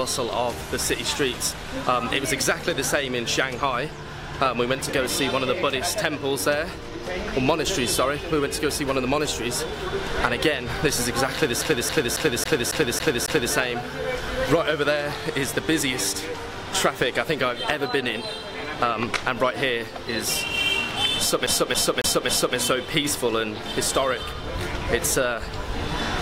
bustle of the city streets. Um, it was exactly the same in Shanghai. Um, we went to go see one of the Buddhist temples there, or monasteries, sorry. We went to go see one of the monasteries. And again, this is exactly the same. Right over there is the busiest traffic I think I've ever been in. Um, and right here is something so peaceful and historic. It's a uh,